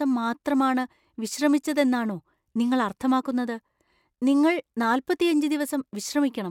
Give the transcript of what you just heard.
മാത്രമാണ് വിശ്രമിച്ചതെന്നാണോ നിങ്ങൾ അർത്ഥമാക്കുന്നത് ? നിങ്ങൾ നാൽപ്പത്തിയഞ്ച് ദിവസം വിശ്രമിക്കണം.